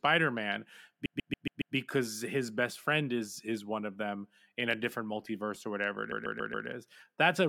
Spider Man because his best friend is is one of them in a different multiverse or whatever it is. That's a